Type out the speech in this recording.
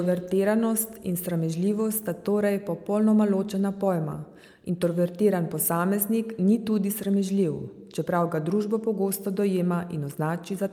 Introvertiranost in sramežljivost sta torej popolnoma ločena pojma, introvertiran posameznik ni tudi sramežljiv, čeprav ga družba pogosto dojema in označi za